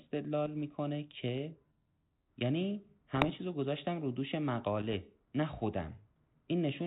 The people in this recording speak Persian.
استدلال میکنه که یعنی همه چیزو گذاشتم رو دوش مقاله نه خودم این نشون